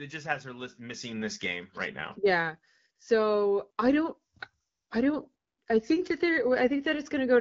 it just has her list missing this game right now. Yeah. So I don't. I don't. I think that they're. I think that it's going to go